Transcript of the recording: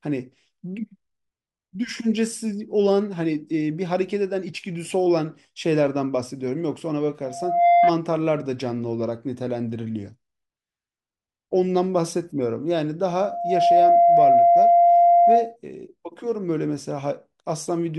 Hani düşüncesi olan hani e, bir hareket eden içgüdüsü olan şeylerden bahsediyorum. Yoksa ona bakarsan mantarlar da canlı olarak nitelendiriliyor. Ondan bahsetmiyorum. Yani daha yaşayan varlıklar ve e, bakıyorum böyle mesela ha- aslan